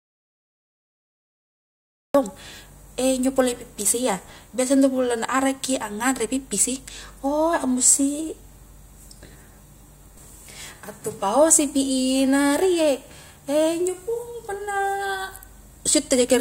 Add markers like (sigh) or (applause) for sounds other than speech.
kodong, (hesitation) injo pole pippisia, biasa intu pole na arakki angnganre pippisi, ou ambusi hattu pahosi pi i na riek, injo pun punna sitte jaki